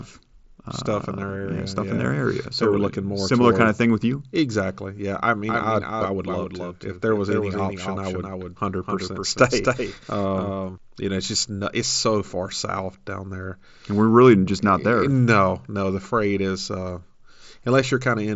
uh, stuff in their area. Yeah, stuff yeah. in their area. So, we're looking more similar toward, kind of thing with you. Exactly. Yeah. I mean, I I would love to. If there was any option, I would hundred percent stay. Um, you know, it's just it's so far south down there, and we're really just not there. Eh, no, no. The freight is uh, unless you're kind of in